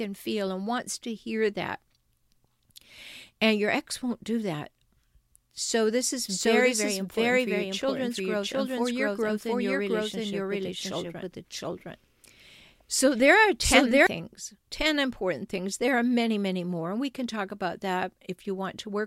and feel and wants to hear that. And your ex won't do that. So, this is very, very important for your children's growth and for your growth in your relationship with the children. So, there are 10 things, 10 important things. There are many, many more, and we can talk about that if you want to work